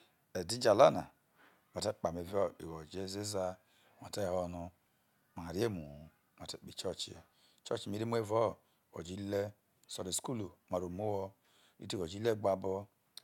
e̱dijala na me̱ re̱ kpama evao igho̱jo̱ ihre̱ gbabo̱